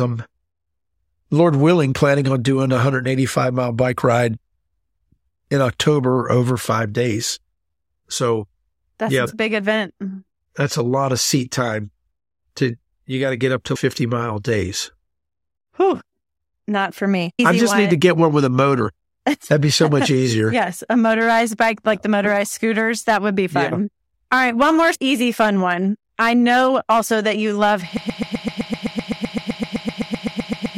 I'm Lord willing, planning on doing a 185 mile bike ride in October over five days. So that's yeah, a big event. That's a lot of seat time to you got to get up to 50 mile days. Whew. Not for me. Easy I just need to get one with a motor. That'd be so much easier. yes, a motorized bike like the motorized scooters, that would be fun. Yeah. All right, one more easy fun one. I know also that you love